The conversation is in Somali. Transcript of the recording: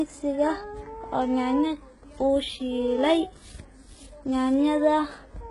Digsiga uu yanyo uu shilay,